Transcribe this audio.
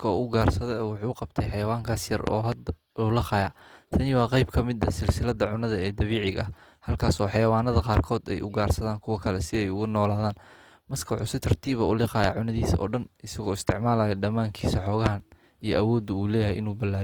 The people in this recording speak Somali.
oo u gaarsaday wuxuu qabtay xayawaankas yer oo had ulaqaya. Tani waa qayb ka mid ah silsilada cunada ee dabiiciga. Halkaasoo xayawaanada qaarkood ay u gaarsadaan kuwa kale si ay uga nooladaan maska wuxu tartiiba uu liqaa cunadiisa odhan isagoo isticmaalaa dhammaan kiisa xoga ahaan i awooddu u leh ay u ballaariyee